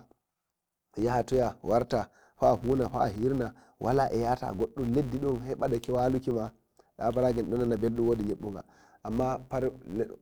ayahata warta fa'a funa fa'a hirna wala eh yata godun ledi do sai badake walukima tsabarage don nana beldum wodi yibbuga, amma to